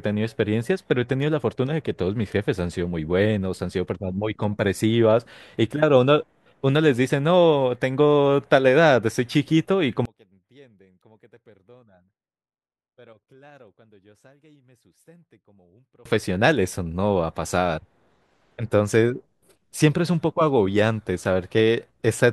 tenido experiencias, pero he tenido la fortuna de que todos mis jefes han sido muy buenos, han sido personas muy comprensivas, y claro, uno, uno les dice, no, tengo tal edad, soy chiquito, y como que entienden, como que te perdonan. Pero claro, cuando yo salga y me sustente como un profesional, eso no va a pasar. Entonces, siempre es un poco agobiante saber que esta